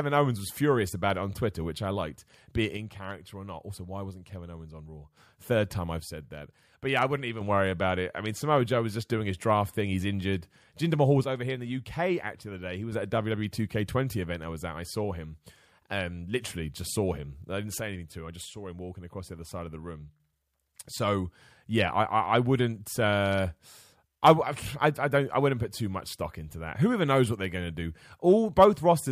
Owens was furious about it on Twitter, which I liked, be it in character or not. Also, why wasn't Kevin Owens on Raw? Third time I've said that. But yeah, I wouldn't even worry about it. I mean, Samoa Joe was just doing his draft thing. He's injured. Jinder Mahal was over here in the UK actually today. He was at a WWE 2K20 event I was at. I saw him. Um, literally just saw him. I didn't say anything to him. I just saw him walking across the other side of the room. So yeah, I, I, I wouldn't. Uh, I, I, I don't I wouldn't put too much stock into that. Whoever knows what they're going to do? All both rosters